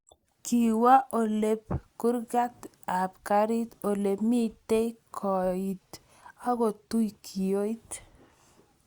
Kiiwoo oleep kurgeet ap kariit ole miteei koit agotuui kiooit